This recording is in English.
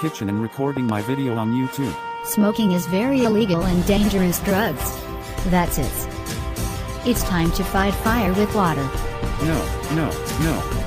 kitchen and recording my video on YouTube. Smoking is very illegal and dangerous drugs. That's it. It's time to fight fire with water. No, no, no,